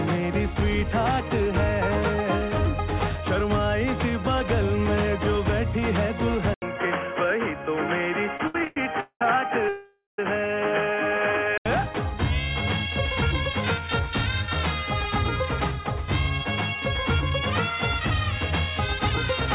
मेरी sweet heart है शर्माई सी बगल में जो बैठी है दुल्हन के वही तो मेरी स्वीट हार्ट है